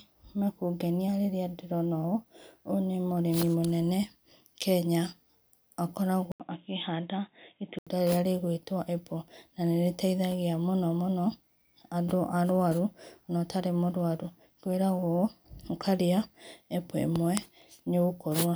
ma kũgenĩa rĩrĩa ndĩrona ũũ ũyũ nĩ mũrĩmi mũnene Kenya akoragwo akĩhanda itũnda rĩrĩa rĩtagwo apple, na rĩteithagĩa mũno mũno andũ arũarũ na ũtarĩ mũrũarũ kwĩragwo ũkarĩa apple ĩmwe nĩ ũgũkorwo